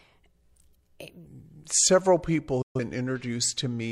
several people been introduced to me